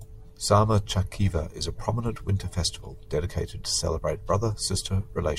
Sama Chakeva is a prominent winter festival dedicated to celebrate brother sister